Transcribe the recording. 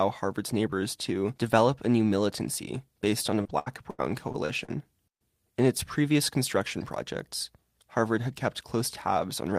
Harvard's neighbors to develop a new militancy based on a black brown coalition. In its previous construction projects, Harvard had kept close tabs on